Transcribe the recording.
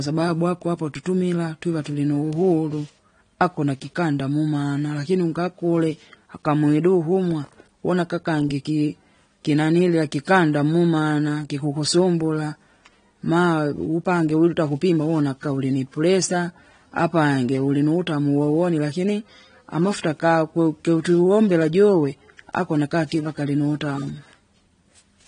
Kwasababu ako apo tutumila twiva tulinu uhuru, ako nakikanda mumana lakini ungakule akamwiduka humwa wona kakangi ki- kinanilia kikanda mumana kikukusumbula, maa upange wuluta kupima wonaka ulinipresa, apange ulinutamu wowoni lakini? amafuta gakwe uki utuvombera juwe, akona kakiva kalinutamu.